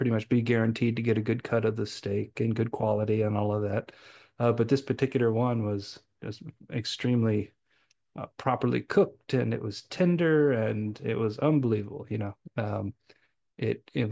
pretty much be guaranteed to get a good cut of the steak and good quality and all of that. Uh, but this particular one was just extremely uh, properly cooked and it was tender and it was unbelievable. You know, um, it it